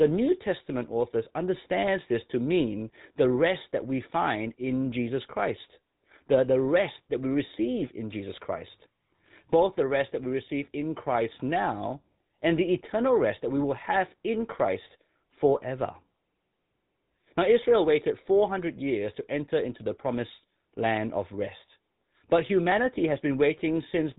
the New Testament authors understands this to mean the rest that we find in Jesus Christ, the, the rest that we receive in Jesus Christ, both the rest that we receive in Christ now and the eternal rest that we will have in Christ forever. Now, Israel waited 400 years to enter into the promised land of rest. But humanity has been waiting since